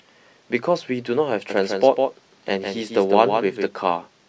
because we do not have transport and he's the one with the car